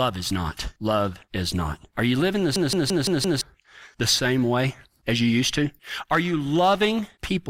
Love is not. Love is not. Are you living this, the same way? as you used to? Are you loving people